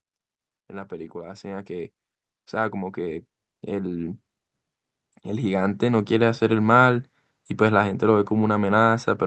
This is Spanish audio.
en la película hacen a que, o sea, como que... El, El gigante no quiere hacer el mal y pues la gente lo ve como una amenaza, pero